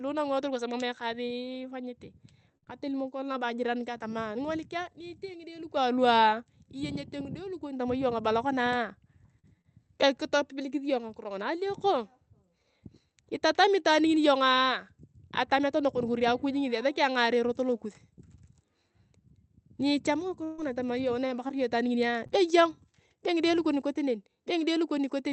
ngiorui kotere labda emam ekaas ifanyete, katolimok kolong nabo ayong jiran kang, tamaa ingolikiq, nyite ngide lukang lua iyenyete ngide lukam tama iyong ebala konaa, be kitopipilikis iyong ngakiro nguna alioko. ilatami itaam ngini iyongaa, atamet nakon koriakuj ngesi esaki angaar erot lokus. nicham ngariro nguna tama iyong na ebakar iyong itaan nginia, be iyong, be ngide lukon be ikote ne, be ngide lukon be ikote